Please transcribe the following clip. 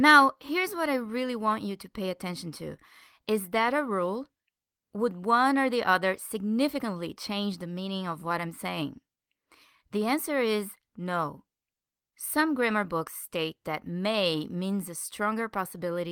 Now, here's what I really want you to pay attention to. Is that a rule? Would one or the other significantly change the meaning of what I'm saying? The answer is no. Some grammar books state that may means a stronger possibility